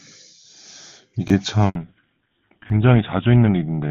이게 참 굉장히 자주 있는 일인데